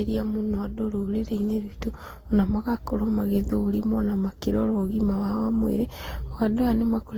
mũno andũ rũrĩrĩ-inĩ ruitũ na magakorwo magĩthũrimwo na makĩrorwo ũgima wao wa mwĩrĩ. Andũ aya nĩmakoretwo